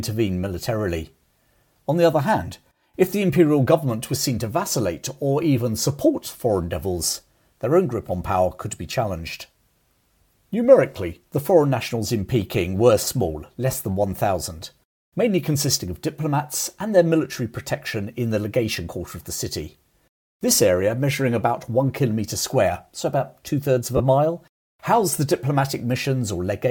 intervene militarily. On the other hand, if the imperial government was seen to vacillate or even support foreign devils, their own grip on power could be challenged. Numerically, the foreign nationals in Peking were small, less than 1,000, mainly consisting of diplomats and their military protection in the legation quarter of the city. This area, measuring about one kilometre square, so about two thirds of a mile, housed the diplomatic missions or